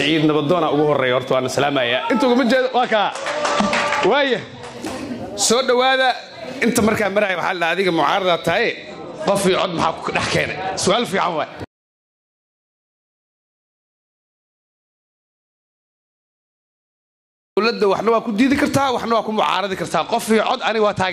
siciid nabadoona ugu horeeya horta waana salaamaya inta ugama jeedo waa kaa waaya soo dhowaada inta markaa maraya waxaa la adiga mucaarada tahay qofii cod maxaa ku dhex keenay su-aal fiican waay dowladda waxna waa ku diidi kartaa waxna waa ku mucaaradi kartaa qofii cod aniga waa